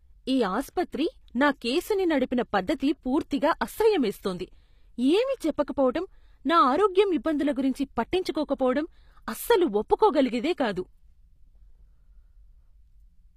ఈ ఆస్పత్రి నా కేసుని నడిపిన పద్ధతి పూర్తిగా అసహ్యమేస్తోంది.ఏమీ చెప్పకపోవటం, నా ఆరోగ్యం ఇబ్బందుల గురించి పట్టించుకోకపోవటం అస్సలు ఒప్పుకోగలిగేది కాదు.